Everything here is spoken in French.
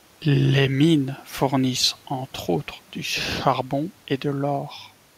Les mines fournissent entre autres du charbon et de l'or.